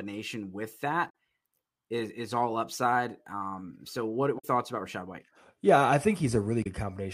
combination with that is, is all upside. Um, so, what, thoughts about Rachaad White? Yeah, I think he's a really good combination